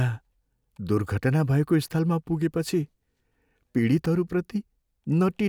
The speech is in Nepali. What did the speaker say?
दुर्घटना भएको स्थलमा पुगेपछि पीडितहरूप्रति